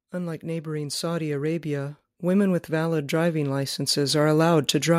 Unlike neighboring Saudi Arabia, women with valid driving licences are allowed to